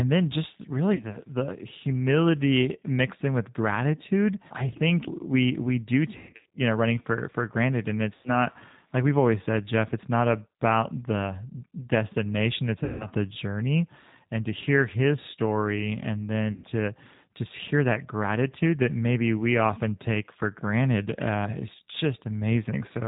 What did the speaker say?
And then just really the, the humility mixed in with gratitude. I think we, we do take, you know, running for for granted and it's not like we've always said Jeff it's not about the destination it's the journey and to hear his story and then to just hear that gratitude that maybe we often take for granted uh, is just amazing. So,